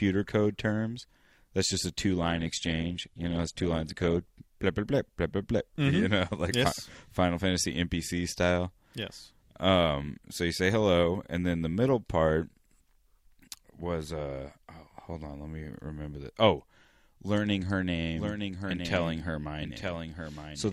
computer code terms, that's just a two line exchange. You know, it's two lines of code. Blip blip blip blip blip blip. Mm-hmm. You know, like yes. Final Fantasy NPC style. Yes. Um. So you say hello, and then the middle part was uh. Oh, hold on, let me remember that. Oh, learning her name and telling her my name. So